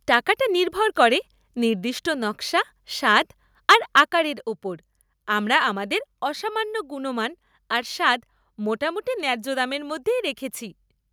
টাকাটা নির্ভর করে নির্দিষ্ট নকশা, স্বাদ আর আকারের ওপর। আমরা আমাদের অসামান্য গুণমান আর স্বাদ মোটামুটি ন্যায্য দামের মধ্যেই রেখেছি।